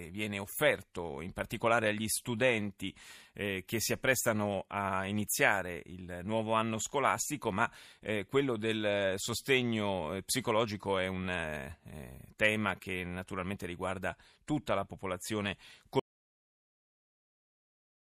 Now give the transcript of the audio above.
viene offerto in particolare agli studenti eh, che si apprestano a iniziare il nuovo anno scolastico, ma eh, quello del sostegno eh, psicologico è un eh, tema che naturalmente riguarda tutta la popolazione